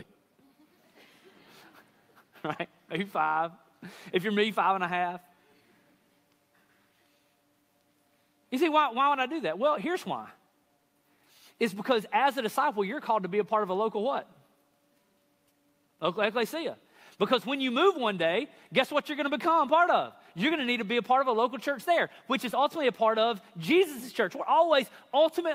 right? Maybe five. If you're me, five and a half. You see, why, why would I do that? Well, here's why. It's because as a disciple, you're called to be a part of a local what? Local ecclesia. Because when you move one day, guess what you're going to become part of? you're going to need to be a part of a local church there, which is ultimately a part of Jesus' church. We're always ultimately